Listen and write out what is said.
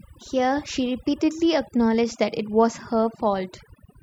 here she repeatedly acknowledged that it was her fault